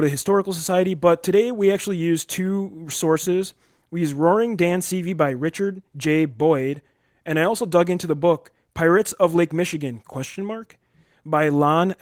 to Historical Society, but today we actually use two sources. We use Roaring Dan Seavey by Richard J. Boyd, and I also dug into the book Pirates of Lake Michigan question mark by Lon